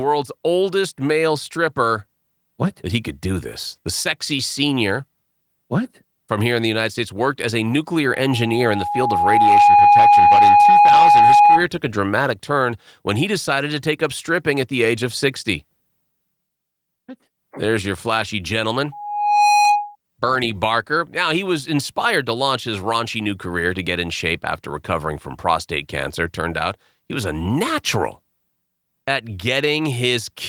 world's oldest male stripper. What? That he could do this. The sexy senior. What? From here in the United States, worked as a nuclear engineer in the field of radiation protection. But in 2000, his career took a dramatic turn when he decided to take up stripping at the age of 60. What? There's your flashy gentleman. Bernie Barker. Now, he was inspired to launch his raunchy new career to get in shape after recovering from prostate cancer. Turned out he was a natural at getting his kit